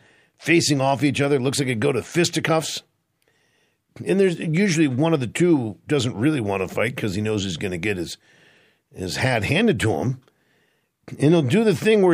facing off each other, it looks like it go to fisticuffs. And there's usually one of the two doesn't really want to fight because he knows he's going to get his his hat handed to him, and he'll do the thing where